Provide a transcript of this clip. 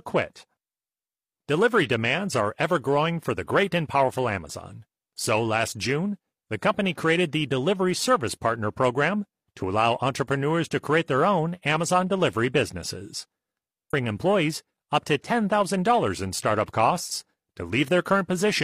quit. Delivery demands are ever growing for the great and powerful Amazon. So last June, the company created the Delivery Service Partner Program to allow entrepreneurs to create their own Amazon delivery businesses. offering employees up to $10,000 in startup costs to leave their current positions